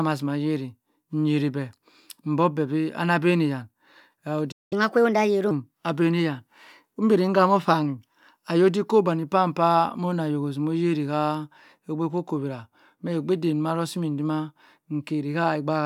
azima yani, nyari beh omgbo beh bi ana baniyan odik kowundah ayerum aberiyan mbirighama okpanyi ayodikop banny pham pamo ayo osimoh yari ah ogbe okowira maa gbedam ru mizima nkari rah igbahazim